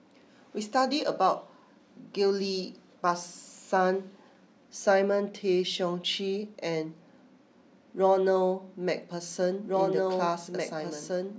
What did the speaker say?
we studied about Ghillie Basan Simon Tay Seong Chee and Ronald MacPherson in the class assignment